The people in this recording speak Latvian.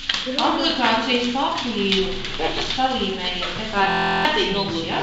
aplikācijas papīru salīmējiet. Kārtīgi, kārtīgi noglūt, jā?